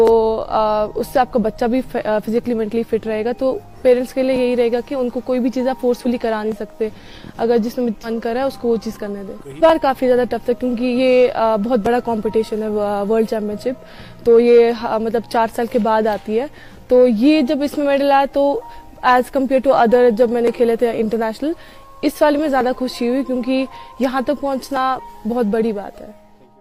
उससे आपका बच्चा भी फिज़िकली मेंटली फ़िट रहेगा तो पेरेंट्स के लिए यही रहेगा कि उनको कोई भी चीज़ आप फोर्सफुली करा नहीं सकते अगर जिस मन कर रहा है उसको वो चीज़ करने दें बार काफ़ी ज़्यादा टफ था क्योंकि ये बहुत बड़ा कॉम्पिटिशन है वर्ल्ड चैम्पियनशिप तो ये मतलब चार साल के बाद आती है तो ये जब इसमें मेडल आया तो एज़ कम्पेयर टू अदर जब मैंने खेले थे इंटरनेशनल इस वाले में ज़्यादा खुशी हुई क्योंकि यहाँ तक पहुँचना बहुत बड़ी बात है